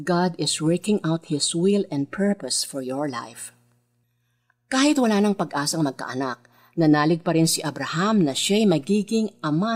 God is working out His will and purpose for your life. Kahit wala ng pag-asang magkaanak, nanalig pa rin si Abraham na siya'y magiging ama